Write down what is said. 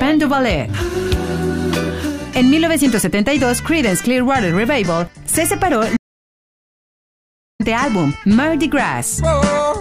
Spandau Ballet. En 1972, Creedence Clearwater Revival se separó reciente álbum, Mardi Gras.